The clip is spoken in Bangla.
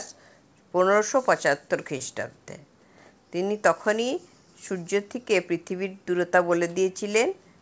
পনেরোশো পঁচাত্তর খ্রিস্টাব্দে তিনি তখনই সূর্য থেকে পৃথিবীর দূরতা বলে দিয়েছিলেন